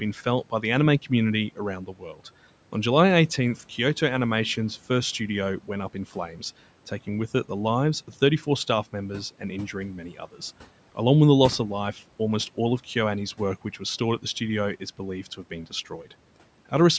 been felt by the anime community around the world. On July 18th, Kyoto Animation's first studio went up in flames, taking with it the lives of 34 staff members and injuring many others. Along with the loss of life, almost all of KyoAni's work which was stored at the studio is believed to have been destroyed. Out of